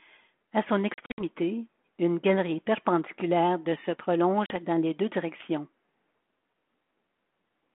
À son extrémité, une galerie perpendiculaire de se prolonge dans les deux directions.